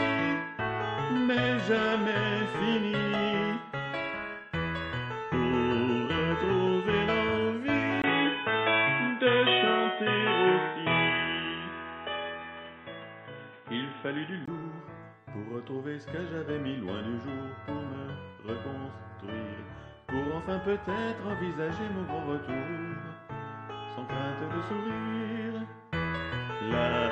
vie n'est jamais finie. fallut du lourd pour retrouver ce que j'avais mis loin du jour, pour me reconstruire, pour enfin peut-être envisager mon grand retour, sans crainte de sourire. La